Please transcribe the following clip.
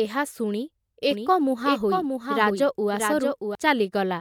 ଏହାଶୁଣି, ଏକମୁହାଁ ହୋଇ, ରାଜଉଆସରୁ ଚାଲିଗଲା ।